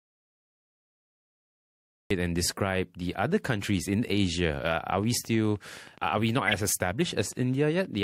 you and describe the other countries in Asia? Uh, are we still, uh, are we not as established as India yet? The